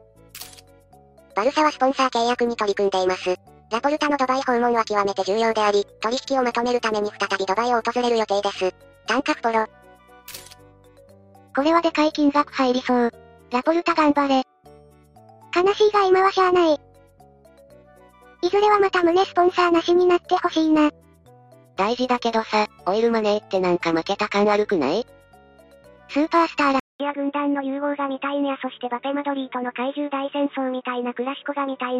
バルサはスポンサー契約に取り組んでいます。ラポルタのドバイ訪問は極めて重要であり、取引をまとめるために再びドバイを訪れる予定です。カフポロ。これはでかい金額入りそう。ラポルタ頑張れ。悲しいが今はしゃあない。いずれはまた胸スポンサーなしになってほしいな。大事だけどさ、オイルマネーってなんか負けた感悪くないスーパースターラマシア軍団の融合が見たいにゃそしてバペマドリーとの怪獣大戦争みたいなクラシコが見たい